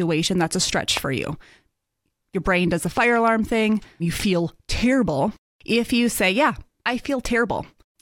situation that's a stretch for you, your brain does a fire alarm thing. You feel terrible. If you say, Yeah, I feel terrible,